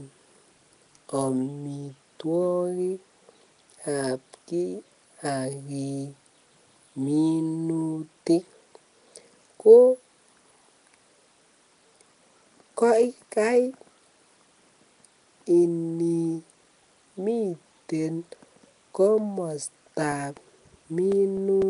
amitwokikab kiakik minutik ko kai inimiten komostab minutik